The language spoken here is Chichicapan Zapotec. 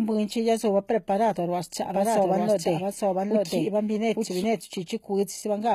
bwinchxí ya dzúhu bah preparado. shcháhabah dzóhobah lóho déh guchxíbahan binechu binechu chxí chxí cuidxizi